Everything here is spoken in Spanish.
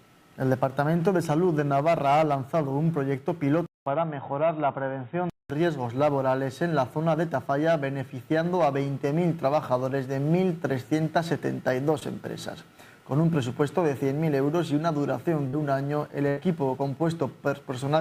El Departamento de Salud de Navarra ha lanzado un proyecto piloto para mejorar la prevención de riesgos laborales en la zona de Tafalla, beneficiando a 20.000 trabajadores de 1.372 empresas. Con un presupuesto de 100.000 euros y una duración de un año, el equipo compuesto por personal